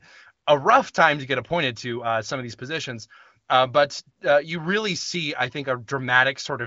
a rough time to get appointed to uh, some of these positions. Uh, but uh, you really see, I think, a dramatic sort of